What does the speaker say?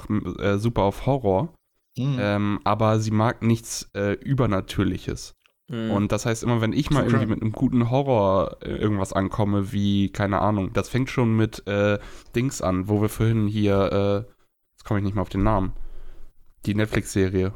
äh, super auf Horror, mhm. ähm, aber sie mag nichts äh, Übernatürliches. Mhm. Und das heißt immer, wenn ich mal irgendwie mit einem guten Horror äh, irgendwas ankomme, wie, keine Ahnung, das fängt schon mit äh, Dings an, wo wir vorhin hier, äh, jetzt komme ich nicht mehr auf den Namen, die Netflix-Serie